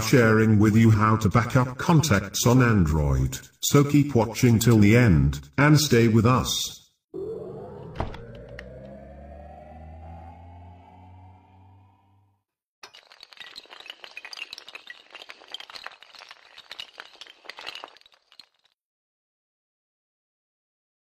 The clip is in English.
sharing with you how to backup contacts on Android, so keep watching till the end, and stay with us.